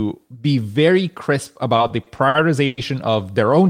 be very crisp about the prioritization of their own